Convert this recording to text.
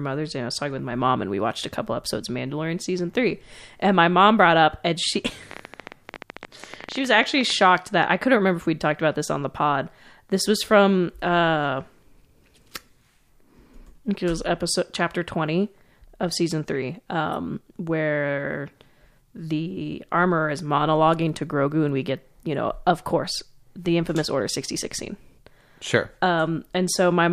Mother's Day. And I was talking with my mom, and we watched a couple episodes of Mandalorian season three. And my mom brought up, and she she was actually shocked that I couldn't remember if we'd talked about this on the pod. This was from uh, I think it was episode chapter twenty of season three, um, where the armor is monologuing to Grogu, and we get you know, of course, the infamous Order sixty six scene. Sure. Um, and so my